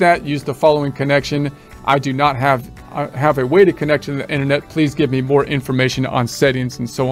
that, use the following connection. I do not have, uh, have a way to connect to the internet. Please give me more information on settings and so